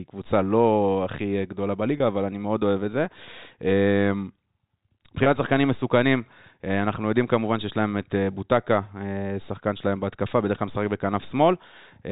קבוצה לא הכי גדולה בליגה, אבל אני מאוד אוהב את זה. מבחינת שחקנים מסוכנים, אנחנו יודעים כמובן שיש להם את בוטקה, שחקן שלהם בהתקפה, בדרך כלל משחק בכנף שמאל.